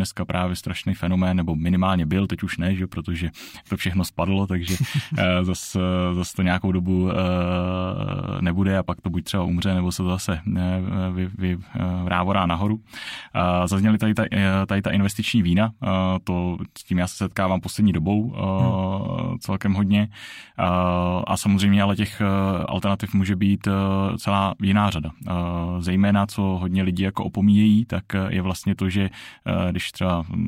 dneska právě strašný fenomén, nebo minimálně byl, teď už ne, že, protože to všechno spadlo, takže eh, zase eh, zas to nějakou dobu nebude a pak to buď třeba umře, nebo se to zase vy, vy, nahoru. Zazněly tady ta, tady ta investiční vína, to s tím já se setkávám poslední dobou hmm. celkem hodně. A samozřejmě ale těch alternativ může být Eh, celá jiná řada. Eh, zejména, co hodně lidí jako opomíjejí, tak eh, je vlastně to, že když třeba